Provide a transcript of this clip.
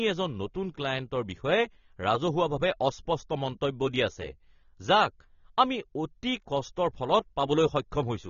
এজন নতুন ক্লায়েণ্টৰ বিষয়ে ৰাজহুৱাভাৱে অস্পষ্ট মন্তব্য দি আছে যাক আমি অতি কষ্টৰ ফলত পাবলৈ সক্ষম হৈছোঁ।